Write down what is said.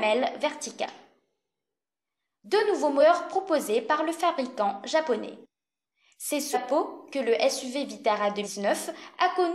lamelles verticales deux nouveaux moteurs proposés par le fabricant japonais. C'est sous capot que le SUV Vitara 2019 a connu